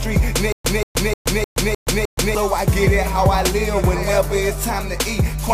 street nigga, So I get it how I live whenever it's time to to eat.